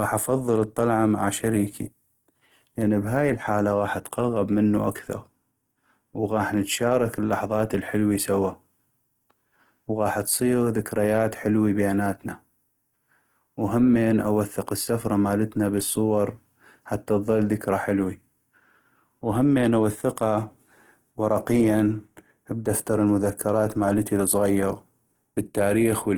غاح أفضل الطلعة مع شريكي ، لان بهاي الحالة غاح اتقغب منو اكثغ .وغاح نتشارك اللحظات الحلوي سوى ، وغاح تصيغ ذكريات حلوي بيناتنا وهمين أوثق السفرة مالتنا بالصور حتى تضل ذكرى حلوي وهمين اوثقه ورقياً بدفتر المذكرات مالتي الصغيغ بالتاريخ